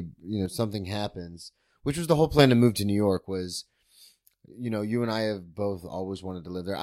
you know, something happens, which was the whole plan to move to New York was you know, you and I have both always wanted to live there. I